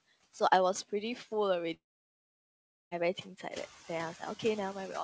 so I was pretty full already I very then I was like okay never mind we